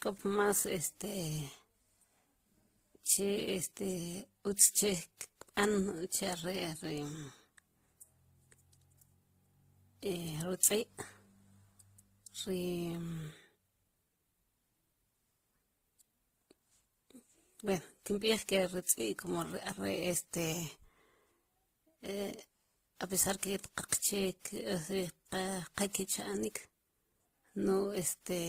chikop mas este che este utz che kb'an uche are ri tz'i ri buen kempij are ri tz'i como are ri este apesar ke qache ki chanik no es te